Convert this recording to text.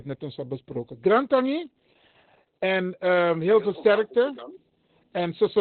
met ons hebt besproken. Grand Tangi. En ehm, heel veel sterkte. En Soso